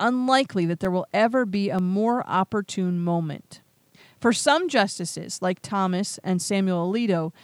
unlikely that there will ever be a more opportune moment. For some justices, like Thomas and Samuel Alito,